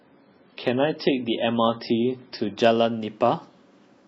can I take the M R T to Jalan Nipah